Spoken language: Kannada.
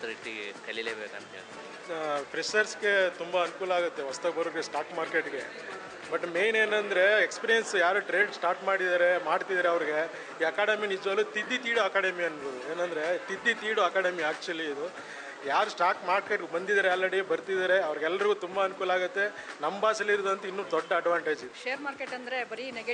ಕಲಿಲೇಬೇಕು ಕಲೀಲೇಬೇಕಂತ ಹೇಳ್ತೀನಿ ಫ್ರೆಷರ್ಸ್ಗೆ ತುಂಬ ಅನುಕೂಲ ಆಗುತ್ತೆ ಹೊಸ್ದಾಗಿ ಬರೋಕ್ಕೆ ಸ್ಟಾಕ್ ಮಾರ್ಕೆಟ್ಗೆ ಬಟ್ ಮೇನ್ ಏನಂದರೆ ಎಕ್ಸ್ಪೀರಿಯನ್ಸ್ ಯಾರು ಟ್ರೇಡ್ ಸ್ಟಾರ್ಟ್ ಮಾಡಿದ್ದಾರೆ ಮಾಡ್ತಿದ್ದಾರೆ ಅವ್ರಿಗೆ ಈ ಅಕಾಡೆಮಿ ನಿಜವಾಗ್ಲೂ ತಿದ್ದಿ ತೀಡು ಅಕಾಡೆಮಿ ಅನ್ಬೋದು ಏನಂದರೆ ತಿದ್ದಿ ತೀಡು ಅಕಾಡೆಮಿ ಆ್ಯಕ್ಚುಲಿ ಇದು ಯಾರು ಸ್ಟಾಕ್ ಮಾರ್ಕೆಟ್ಗೆ ಬಂದಿದ್ದಾರೆ ಆಲ್ರೆಡಿ ಬರ್ತಿದ್ದಾರೆ ಅವ್ರಿಗೆಲ್ಲರಿಗೂ ತುಂಬ ಅನುಕೂಲ ಆಗುತ್ತೆ ನಮ್ಮ ಭಾಷೆಲಿ ಇರೋದಂತ ಇನ್ನೂ ದೊಡ್ಡ ಅಡ್ವಾಂಟೇಜ್ ಇದೆ ಶೇರ್ ಮಾರ್ಕೆಟ್ ಅಂದರೆ ಬರೀ